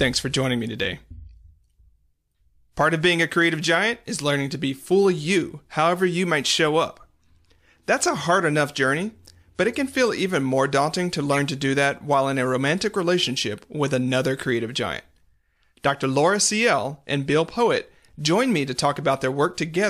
Thanks for joining me today. Part of being a creative giant is learning to be fully you, however you might show up. That's a hard enough journey, but it can feel even more daunting to learn to do that while in a romantic relationship with another creative giant. Dr. Laura Ciel and Bill Poett join me to talk about their work together